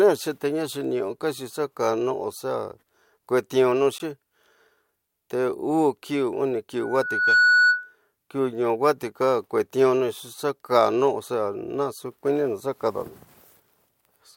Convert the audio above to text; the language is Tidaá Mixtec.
te xeeninxi ka xa kanu o xa kuet’yiunu te vu ki’u, uni ki’u te watika ki’u, nu watika kuet’yiunu xaa kanu o xa naxu kuininu xa kadanu